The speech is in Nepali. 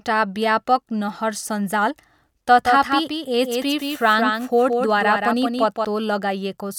एउटा व्यापक नहर सञ्जाल, तथापि एच.पी. फ्राङ्कफोर्टद्वारा पनि पत्तो लगाइएको